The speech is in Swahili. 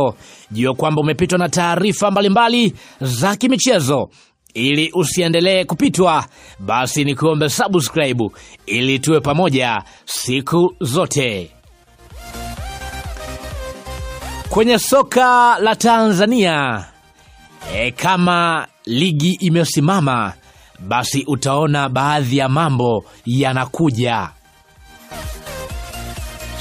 jua kwamba umepitwa na taarifa mbalimbali za kimichezo. Ili usiendelee kupitwa, basi ni kuombe subscribe ili tuwe pamoja siku zote. Kwenye soka la Tanzania e, kama ligi imesimama, basi utaona baadhi ya mambo yanakuja.